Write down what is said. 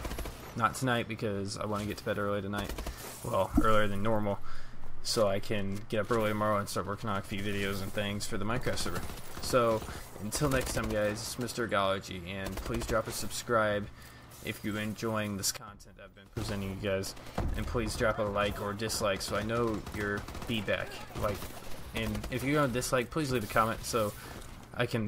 Not tonight because I want to get to bed early tonight well, earlier than normal, so I can get up early tomorrow and start working on a few videos and things for the Minecraft server. So, until next time, guys, it's Mr. Ergology, and please drop a subscribe if you're enjoying this content I've been presenting you guys, and please drop a like or dislike so I know your feedback. Like, and if you're gonna dislike, please leave a comment so I can